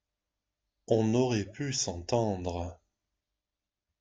On n’aurait pu s’entendre.